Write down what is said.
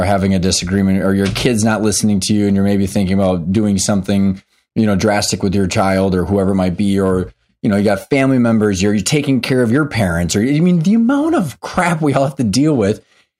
having a disagreement or your kids not listening to you and you're maybe thinking about doing something you know drastic with your child or whoever might be or you know you got family members you're, you're taking care of your parents or i mean the amount of crap we all have to deal with